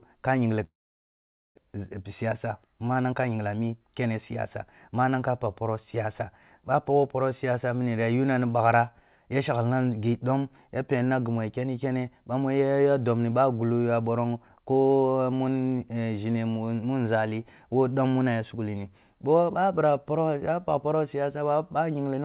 ka yingle siyasa, manang ka yingla a mi kene siyasa, manang ka pagh poroh siyasa, ba a pogho siyasa miniri ya yuni baghrah, ya shaklim eh ghi dom ya shaklina ghi ɓim, ya penina ghi mu ya keni kene, ɓa mu ya dobni ɓa gulo guah ɓoron, ko mun eh ȝhine mun nȝali wo ɗom mu ya sughlini, ɓoh ɓa bira poroh, ɓoh pagh poroh siyasa ba ɓa yingli ni